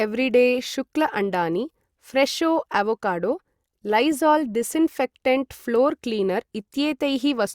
every day शुक्ल अण्डानि, Fresho avocado, Lysol disinfectant floor cleaner इत्येतैः